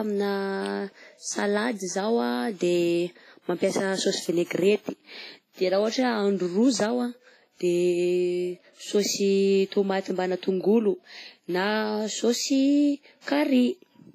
amina salady zao a, de mampiasa saosy vinaigrety, de ra ohatra ka oe ahandro ro zao a de saosy tomaty mbana tongolo, na saosy kary.